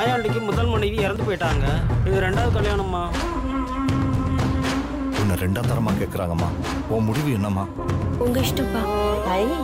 மாயாண்டிக்கு முதல் மனைவி இறந்து போயிட்டாங்க இது ரெண்டாவது கல்யாணம்மா உன்னை ரெண்டா தரமா கேக்குறாங்கம்மா உன் முடிவு என்னம்மா உங்க இஷ்டம்ப்பா ஐ